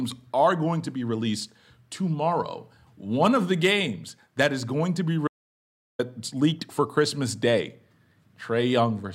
are going to be released tomorrow. One of the games that is going to be that's leaked for Christmas Day, Trae Young